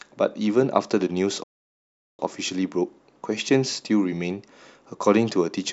but even after the news officially broke questions still remain according to a teacher